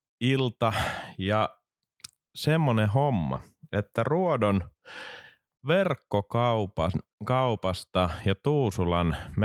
ilta ja semmonen homma, että Ruodon verkkokaupasta ja Tuusulan